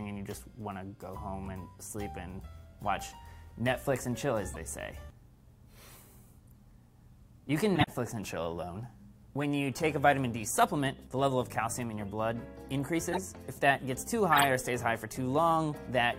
and you just wanna go home and sleep and watch Netflix and chill, as they say. You can Netflix and chill alone. When you take a vitamin D supplement, the level of calcium in your blood increases. If that gets too high or stays high for too long, that